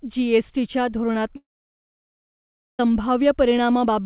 जी.एस.टी.च्या धोरणातल्या संभाव्य परिणामाबाबत